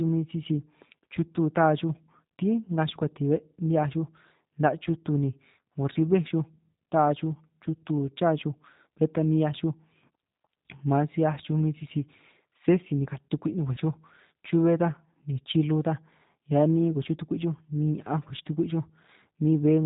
min sisi chutu taa xuj, tín nga xuj katin be' ni'hiaj xuj 'na' chutu ni 'ngo rin bé chuj ni taa xuj chuto cha xuj, bé ta min 'hiaj xuj man si 'hiaj xuj min sisi sé si nikaj tukwi' nukwej xuj, chube ta ni chilu ta hia ni'in nkwej xuj tukwi' xuj ni'in ña'anj ngwej xuj tukwi' xuj, min bé